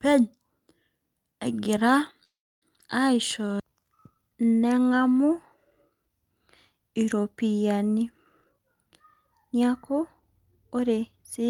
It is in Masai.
egira aishoyo nengamu iropiyiani niaku ore